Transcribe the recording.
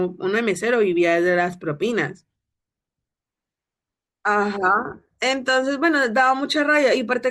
uno de mesero vivía de las propinas. Ajá. Entonces, bueno, daba mucha rabia. Y aparte